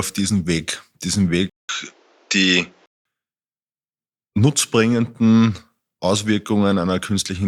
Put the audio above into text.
auf diesen Weg? Diesen Weg die nutzbringenden Auswirkungen einer künstlichen